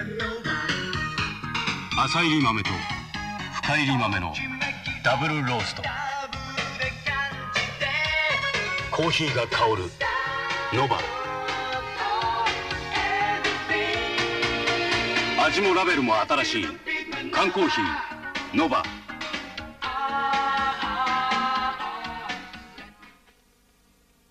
朝入り豆と深入り豆のダブルローストコーヒーが香るノバ味もラベルも新しい缶コーヒーノバ